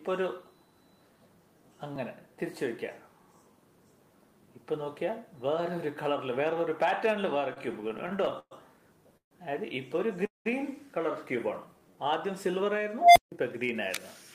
ഇപ്പോൾ ഒരു അങ്ങനെ തിരിച്ചു വയ്ക്കുക ഇപ്പം നോക്കിയാൽ വേറെ ഒരു കളറിൽ വേറെ ഒരു പാറ്റേണിൽ വേറെ ക്യൂബ് കാണും കണ്ടോ അതായത് ഇപ്പോൾ ഒരു ഗ്രീൻ കളർ ക്യൂബാണ് ആദ്യം സിൽവർ ആയിരുന്നു ഇപ്പോൾ ഗ്രീൻ ആയിരുന്നു